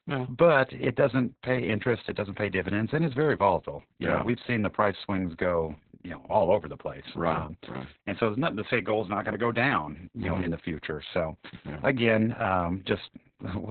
Yeah. But it doesn't pay interest, it doesn't pay dividends, and it's very volatile. You yeah. know, we've seen the price swings go you know all over the place. Right. Um, right. And so it's nothing to say gold's not going to go down, you mm-hmm. know, in mm-hmm. the future. So yeah. again, um, just what's